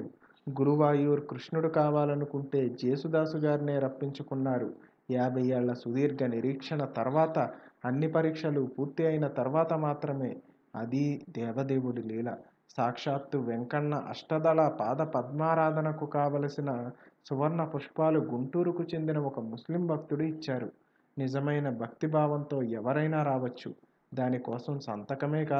గురువాయూర్ కృష్ణుడు కావాలనుకుంటే జేసుదాసు గారినే రప్పించుకున్నారు యాభై ఏళ్ల సుదీర్ఘ నిరీక్షణ తర్వాత అన్ని పరీక్షలు పూర్తి అయిన తర్వాత మాత్రమే అది దేవదేవుడి లీల సాక్షాత్తు వెంకన్న అష్టదళ పాద పద్మారాధనకు కావలసిన సువర్ణ పుష్పాలు గుంటూరుకు చెందిన ఒక ముస్లిం భక్తుడు ఇచ్చారు నిజమైన భక్తిభావంతో ఎవరైనా రావచ్చు దానికోసం సంతకమే